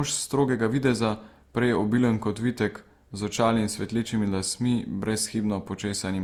strogega videza, prej obilen kot vitek, z očali in svetlečimi lasmi, brezhibno počesanimi